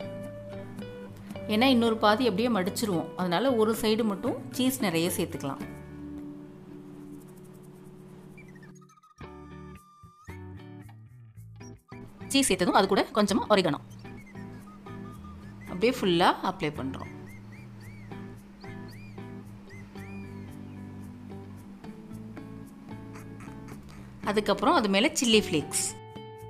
ஏன்னா இன்னொரு பாதி அப்படியே மடிச்சிருவோம் அதனால் ஒரு சைடு மட்டும் சீஸ் நிறைய சேர்த்துக்கலாம் சீஸ் சேர்த்ததும் அது கூட கொஞ்சமாக ஒரிகனம் அப்படியே ஃபுல்லாக அப்ளை பண்ணுறோம் அதுக்கப்புறம் அது மேலே சில்லி ஃப்ளேக்ஸ்